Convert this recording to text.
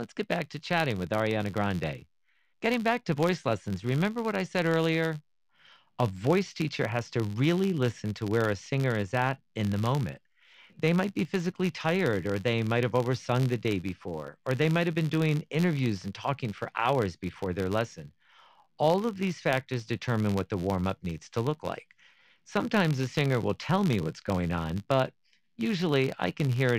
Let's get back to chatting with Ariana Grande. Getting back to voice lessons, remember what I said earlier? A voice teacher has to really listen to where a singer is at in the moment. They might be physically tired, or they might have oversung the day before, or they might have been doing interviews and talking for hours before their lesson. All of these factors determine what the warm up needs to look like. Sometimes the singer will tell me what's going on, but usually I can hear it